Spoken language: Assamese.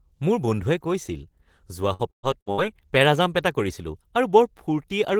মোৰ বন্ধুৱে কৈছিল, 'যোৱা সপ্তাহত মই পেৰাজাম্প এটা কৰিছিলোঁ আৰু বৰ ফূৰ্তি